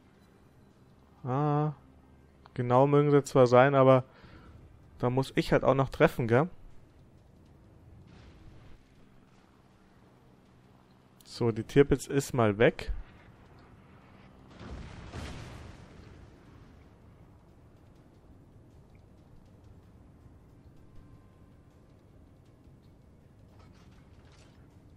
Ah, genau mögen sie zwar sein, aber da muss ich halt auch noch treffen, gell? So, die Tierpitz ist mal weg.